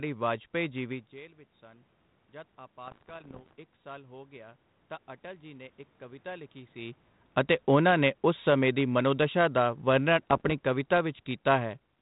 ਵਾਜਪੇਈ ਜੀ ਵੀ ਜੇਲ ਵਿੱਚ ਸਨ, ਜਦ ਆਪਾਤਕਾਲ ਨੂੰ ਇੱਕ ਸਾਲ ਹੋ ਗਿਆ ਤਾਂ ਅਟਲ ਜੀ ਨੇ ਇੱਕ ਕਵਿਤਾ ਲਿਖੀ ਸੀ ਅਤੇ ਉਨ੍ਹਾਂ ਨੇ ਉਸ ਸਮੇਂ ਦੀ ਮਨੋਦਸ਼ਾ ਦਾ ਵਰਨਣ ਆਪਣੀ ਕਵਿਤਾ ਵਿੱਚ ਕੀਤਾ ਹੈ